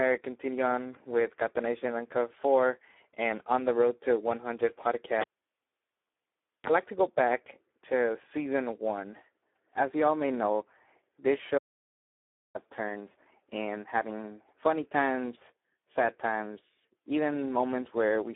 gonna continue on with Catanation Uncut Four and on the road to 100 podcasts. like to go back to season one. As y'all may know, this show of turns in having funny times sad times, even moments where we